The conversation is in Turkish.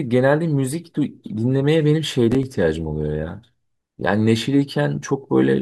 genelde müzik du- dinlemeye benim şeyde ihtiyacım oluyor ya. Yani neşeliyken çok böyle